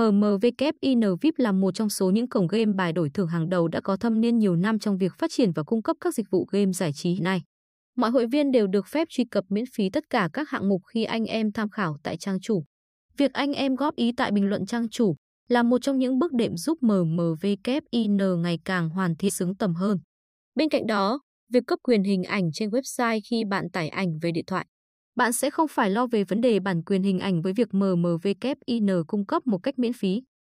MMWIN VIP là một trong số những cổng game bài đổi thưởng hàng đầu đã có thâm niên nhiều năm trong việc phát triển và cung cấp các dịch vụ game giải trí hiện nay. Mọi hội viên đều được phép truy cập miễn phí tất cả các hạng mục khi anh em tham khảo tại trang chủ. Việc anh em góp ý tại bình luận trang chủ là một trong những bước đệm giúp MMWIN ngày càng hoàn thiện xứng tầm hơn. Bên cạnh đó, việc cấp quyền hình ảnh trên website khi bạn tải ảnh về điện thoại bạn sẽ không phải lo về vấn đề bản quyền hình ảnh với việc MMWIN cung cấp một cách miễn phí.